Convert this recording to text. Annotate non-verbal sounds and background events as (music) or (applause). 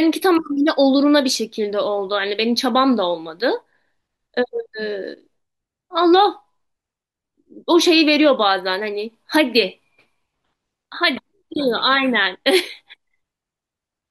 Benimki tamamıyla oluruna bir şekilde oldu. Hani benim çabam da olmadı. Ee, Allah o şeyi veriyor bazen hani hadi hadi diyor aynen. (laughs)